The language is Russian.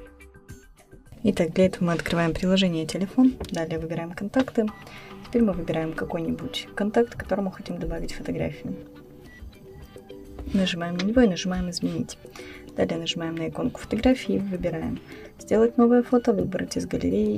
Итак, для этого мы открываем приложение «Телефон», далее выбираем «Контакты». Теперь мы выбираем какой-нибудь контакт, которому хотим добавить фотографию. Нажимаем на него и нажимаем «Изменить». Далее нажимаем на иконку фотографии, выбираем «Сделать новое фото», «Выбрать из галереи»